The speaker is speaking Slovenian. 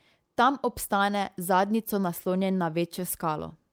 Tam obstane z zadnjico naslonjen na večjo skalo.